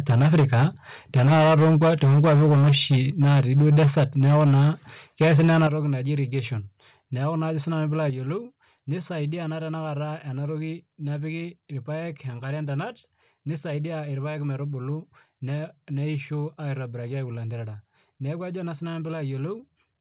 Africa tenakata toonkwapi kuna oshi duo desert neeku naa enatoki naji irrigation. Neeku naa ajo siinanu piilo ayiolou isaidia naa tenakata enatoki enepiki irpaek enkare indonat, neisaidia irpaek metubulu, neisho aitobiraki aiu ilanterera. Neeku ajo naa siinanu piilo ayiolou,